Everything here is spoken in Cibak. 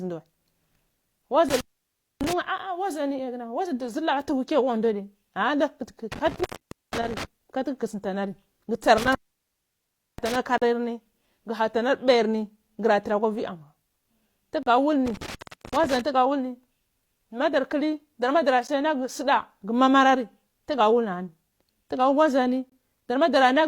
ndhi wai wuzu laka zur tuki akwa wando ani gu tsarnar halurni ani gu hatainur papai ni gura tara akwa ywii abu tuga wul ni tuga wul ni madar kuli darma dora sonwa naga suda mamarari tuga wul ni tugada wul waziyani ɗurmo dara na